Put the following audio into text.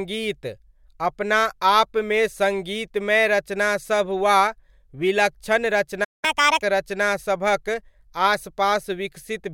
सङ्गीत अपनाआपमे सङ्गीतमय रचनासभ वा विलक्षण रचनाकारक रचनासभक आस पास विकसित